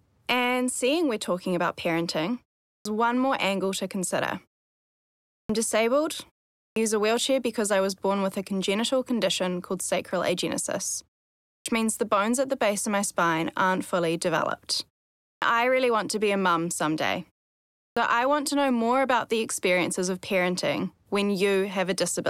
And seeing we're talking about parenting, there's one more angle to consider. I'm disabled. use a wheelchair because I was born with a congenital condition called sacral agenesis, which means the bones at the base of my spine aren't fully developed. I really want to be a mum someday. So I want to know more about the experiences of parenting when you have a disability.